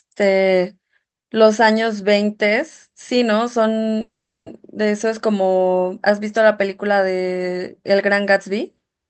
este, los años veinte Sí, ¿no? Son de eso es como, ¿has visto la película de El Gran Gatsby?